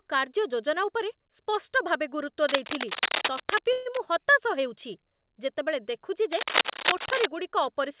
କାର୍ଯ୍ୟଯୋଜନା ଉପରେ ସ୍ପଷ୍ଟ ଭାବେ ଗୁରୁତ୍ୱ ଦେଇଥିଲି, ତଥାପି ମୁଁ ହତାଶ ହେଉଛି, ଯେତେବେଳେ ଦେଖୁଛି ଯେ କୋଠରୀଗୁଡ଼ିକ ଅପରିଷ୍କାର